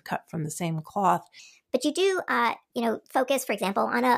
cut from the same cloth. But you do, uh, you know, focus, for example, on a,